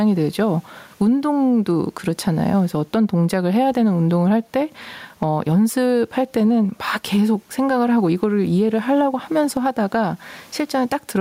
되죠. 운동도 그렇잖아요. 그래서 어떤 동작을 해야 되는 운동을 할 때, 어, 연습할 때는 막 계속 생각을 하고 이거를 이해를 하려고 하면서 하다가 실전에 딱